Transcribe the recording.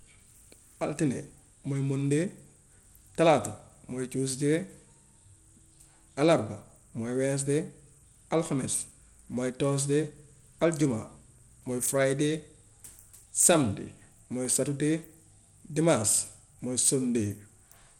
Altine mooy monday, talaata mooy tuesday, àllarba mooy wednesday, alxames mooy thursday, àljuma mooy friday, samedi mooy saturday, dimaas mooy sunday.